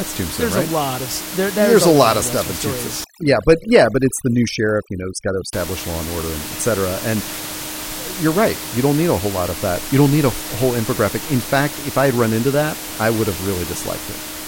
that's Tombstone. There's right? a lot of there, there's a, lot, lot of stuff in stories. Tombstone. Yeah, but yeah, but it's the new sheriff. You know, who's got to establish law and order and etc. And uh, you're right. You don't need a whole lot of that. You don't need a whole infographic. In fact, if I had run into that, I would have really disliked it.